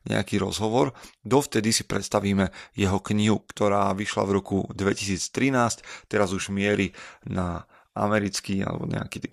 nejaký rozhovor. Dovtedy si predstavíme jeho knihu, ktorá vyšla v roku 2013, teraz už mierí na americký alebo nejaký